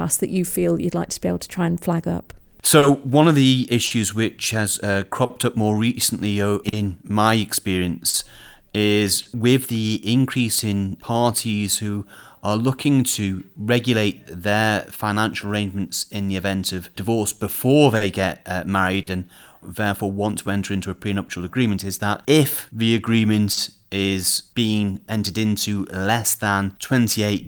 past that you feel you'd like to be able to try and flag up? So, one of the issues which has uh, cropped up more recently oh, in my experience is with the increase in parties who are looking to regulate their financial arrangements in the event of divorce before they get uh, married and therefore want to enter into a prenuptial agreement is that if the agreement is being entered into less than 28